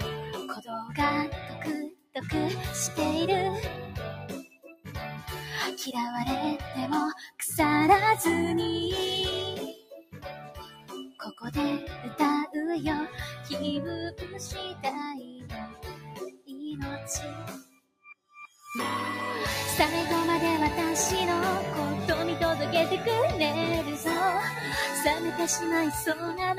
最後まで私のこと見届けてくれるぞ冷めてしまいそうな